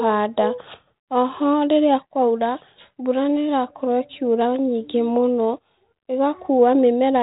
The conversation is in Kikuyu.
kũhanda, oho rĩrĩa kwaura, mbura nĩrakorwo ĩkiura nyingĩ mũno, ĩgakua mĩmera